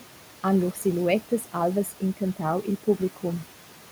han lur siluettas alvas incantau il publicum.